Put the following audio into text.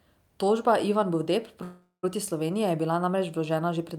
Tožba Ivan Vodeb proti Sloveniji je bila namreč vložena že pred